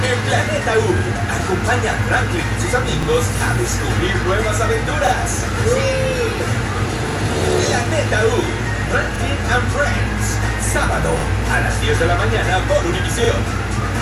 Planeta U. acompaña a Franklin y sus amigos a descubrir nuevas aventuras. ¡Sí! Planeta U, Franklin and Friends, sábado a las 10 de la mañana por Univisión.